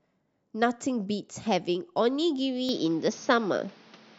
nothing beats having Onigiri in the summer